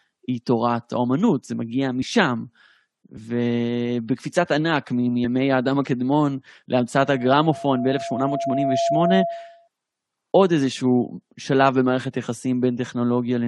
היא תורת האומנות, זה מגיע משם. ובקפיצת ענק מימי האדם הקדמון להמצאת הגרמופון ב-1888, עוד איזשהו שלב במערכת יחסים בין טכנולוגיה